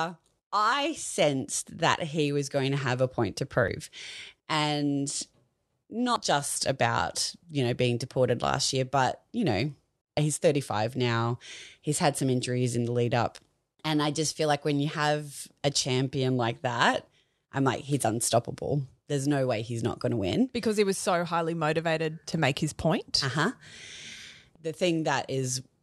I sensed that he was going to have a point to prove. And not just about, you know, being deported last year, but, you know, he's 35 now. He's had some injuries in the lead up. And I just feel like when you have a champion like that, I'm like, he's unstoppable there's no way he's not going to win. Because he was so highly motivated to make his point. Uh huh. The thing that is